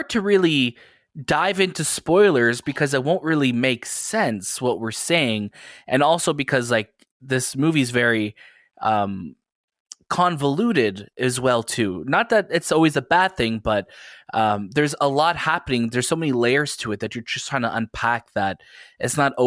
to really dive into spoilers because it won't really make sense what we're saying, and also because like this movie's very um, convoluted as well too. Not that it's always a bad thing, but um, there's a lot happening. There's so many layers to it that you're just trying to unpack that it's not